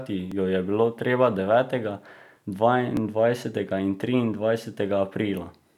jo je bilo treba devetega, dvaindvajsetega in triindvajsetega aprila.